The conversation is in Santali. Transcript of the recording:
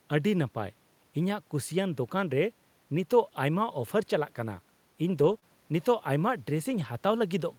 ᱟᱹᱰᱤ ᱱᱟᱯᱟᱭ ! ᱤᱧᱟᱜ ᱠᱩᱥᱤᱭᱟᱱ ᱫᱳᱠᱟᱱ ᱨᱮ ᱱᱤᱛᱚᱜ ᱟᱭᱢᱟ ᱚᱯᱷᱟᱨ ᱪᱟᱞᱟᱜ ᱠᱟᱱᱟ ᱾ ᱤᱧ ᱫᱚ ᱱᱤᱛᱚᱜ ᱟᱭᱢᱟ ᱰᱨᱮᱥᱤᱧ ᱦᱟᱛᱟᱣ ᱞᱟᱹᱜᱤᱫᱚᱜ